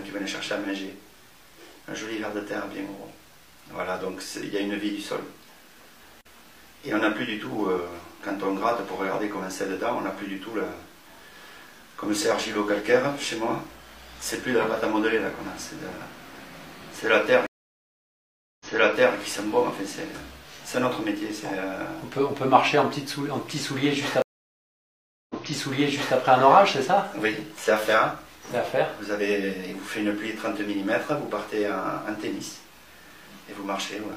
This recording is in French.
qui venait chercher à manger. Un joli verre de terre bien gros. Voilà, donc il y a une vie du sol. Et on n'a plus du tout, quand on gratte pour regarder comment c'est dedans, on n'a plus du tout, le comme c'est argilo-calcaire chez moi, c'est plus de la pâte à modeler là qu'on a, de c'est la terre qui s'embaume, enfin c'est. C'est notre métier. c'est. Euh, on, peut, on peut marcher en, petite en petit soulier juste après un orage, c'est ça Oui, c'est à faire. C'est à faire. Vous, avez, il vous fait une pluie de 30 mm, vous partez en, tennis et vous marchez.